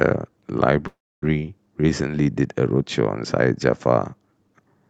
the library recently did a roadshow on Syed Jaafar